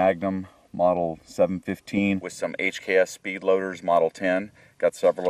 Magnum model 715 with some HKS speed loaders model 10. Got several